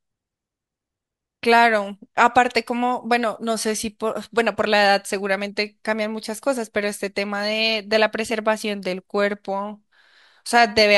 claro. Aparte, como, bueno, no sé si por, bueno, por la edad seguramente cambian muchas cosas, pero este tema de, de la preservación del cuerpo, o sea, debe